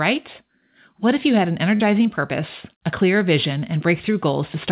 right? What if you had an energizing purpose, a clear vision, and breakthrough goals to